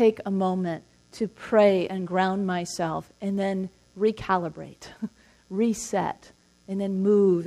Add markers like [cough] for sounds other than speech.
take a moment to pray and ground myself and then recalibrate, [laughs] reset, and then move